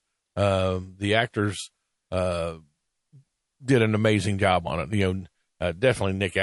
Uh, the actors uh, did an amazing job on it. You know, uh, definitely Nick